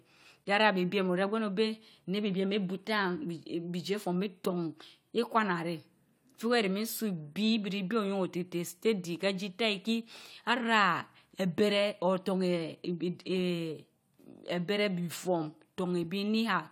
keh rah bibiem oregwen obeh neh bibiem ibu itaa, bisie fohm iton, ikwana reh. ifikeh ereh miin tso bii, ibiribi oyeun otiriteh steady keh jii itaa kii araa ebereh or torn eeeh ee eee ebereh bikohm, torn ibii any how